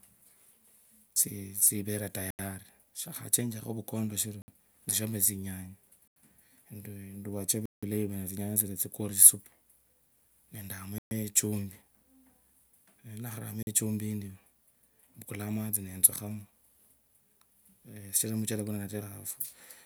tsivere toyara nutsiakhechinjikho mukondo tsirio, endemo tsinyanya enduwacha vulayi vwene tsinyanya tsitia tsikwee ori osupuu nendamo echumbi ninakharamo